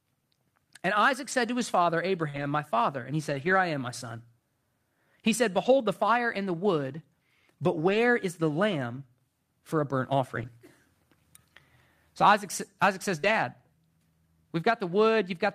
And Isaac said to his father, Abraham, My father. And he said, Here I am, my son. He said, Behold the fire and the wood, but where is the lamb for a burnt offering? So Isaac, Isaac says, Dad, We've got the wood, you've got